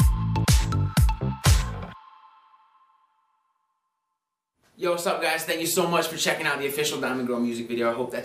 Yo, what's up guys? Thank you so much for checking out the official Diamond Girl music video. I hope that